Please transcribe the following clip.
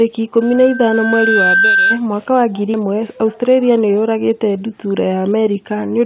tarĩki ikũmi na ithano mweri wa mbere mwaka wa ngiri ĩmweAustralia nĩ yũragĩte ndutura ya Amerika 'nĩ